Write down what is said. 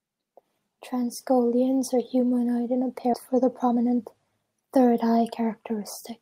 Transgolians are humanoid in appearance for the prominent "third-eye" characteristic.